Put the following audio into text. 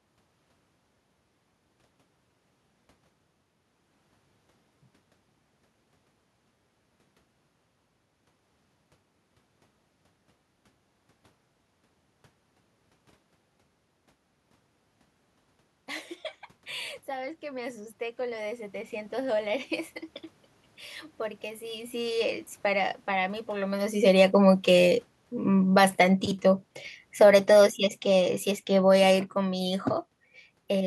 ¿Sabes que me asusté con lo de 700 dólares? Porque sí, sí, es para, para mí por lo menos sí sería como que mm, bastantito, sobre todo si es que, si es que voy a ir con mi hijo, eh,